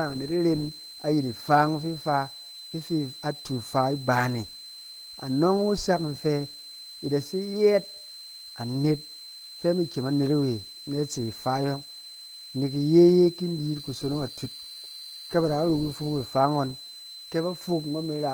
barang anet iren ayet ifang fi ifa atu ifa a bane. Anɔng sak infe ida se yɛɛt anet fe amikem anet awe na atse ifa iyɔng, nek iye ye kin di yit kusonong atud ke ba da rib kufumung ifa ngɔn kɛ ba ren fok ngɔn mi ra